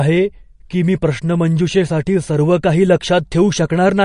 आहे की मी प्रश्नमंजुषेसाठी सर्व काही लक्षात ठेवू शकणार